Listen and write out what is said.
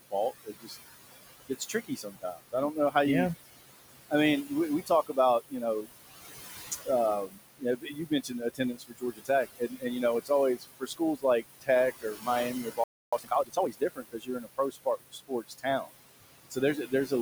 fault. It just it's tricky sometimes. I don't know how you. Yeah. I mean, we, we talk about you know um, you, know, you mentioned attendance for Georgia Tech, and, and you know it's always for schools like Tech or Miami or Boston College, it's always different because you're in a pro sport, sports town. So there's a, there's a